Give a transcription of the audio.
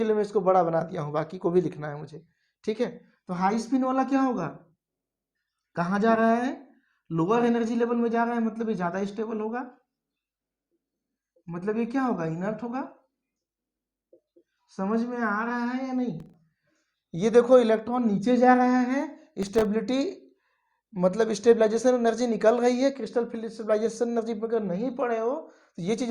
लिए मैं इसको बड़ा बना दिया हूँ बाकी को भी लिखना है मुझे ठीक है तो हाई स्पिन वाला क्या होगा कहाँ जा रहा है लोअर एनर्जी लेवल में जा रहा है मतलब ये ज़्यादा स्टेबल होगा मतलब ये क्या होगा इनर्ट होगा समझ में आ रहा है या नहीं ये देखो इलेक्ट्रॉन नीचे जा रहा है स्टेबिलिटी मतलब स्टेबलाइजेशन एनर्जी निकल रही है क्रिस्टल फील्ड स्टेबलाइजेशन एनर्जी अगर नहीं पड़े हो तो ये चीज़